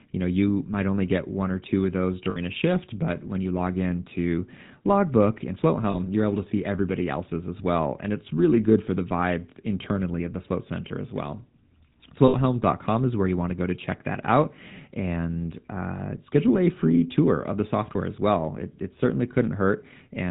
you know, you might only get one or two of those during a shift, but when you log into Logbook and Float Helm, you're able to see everybody else's as well. And it's really good for the vibe internally of the float center as well floathelm.com is where you want to go to check that out and uh, schedule a free tour of the software as well. It, it certainly couldn't hurt,